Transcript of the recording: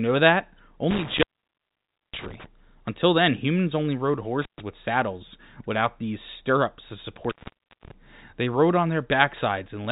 know that? Only Until then, humans only rode horses with saddles without these stirrups to support They rode on their backsides and